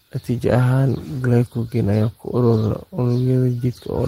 Natiijo ahaan, glycogen ayaa ku urura unugyada jidhka oo